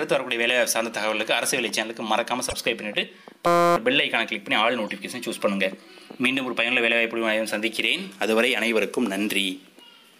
வரக்கூடிய வேலை சார்ந்த தகவலுக்கு அரசு வேலை சேனலுக்கு மறக்காமல் சப்ஸ்கிரைப் பண்ணிவிட்டு ஒரு பெல் ஐக்கான கிளிக் பண்ணி ஆல் நோட்டிஃபிகேஷன் சூஸ் பண்ணுங்கள் மீண்டும் ஒரு பயனுள்ள வேலைவாய்ப்பு சந்திக்கிறேன் அதுவரை அனைவருக்கும் நன்றி